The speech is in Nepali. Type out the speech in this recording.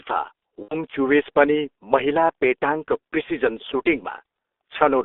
वोङ्गचुवेज पनि महिला पेटाङ्क प्रिसिजन सुटिङमा छनोट